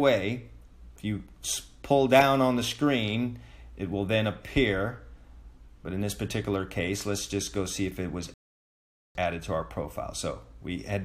away. If you pull down on the screen, it will then appear. But in this particular case, let's just go see if it was added to our profile. So we head